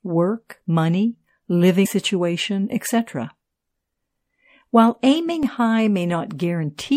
work, money, living situation, etc. While aiming high may not guarantee